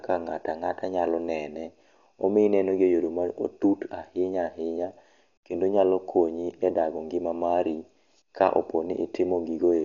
kaka nga'ta nga'ta nyalo nene omiyo inenogi e yore matuk ahinya ahinya kendo nyalo konyi e dago ngi'ma mari ka oponi itimo gigo